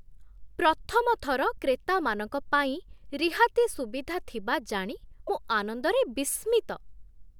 ପ୍ରଥମଥର କ୍ରେତାମାନଙ୍କ ପାଇଁ ରିହାତି ସୁବିଧା ଥିବା ଜାଣି ମୁଁ ଆନନ୍ଦରେ ବିସ୍ମିତ।